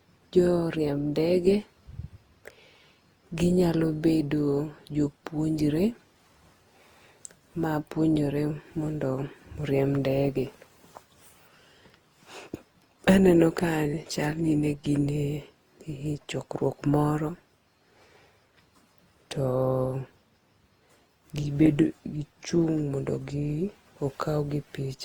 jo riemb ndege. Ginyalo bedo jopuonjre mapuonjore mondo oriemb ndege. Aneno ka chal ni ne gin e chokruok moro. To gi chung' mondo okaw gi picha.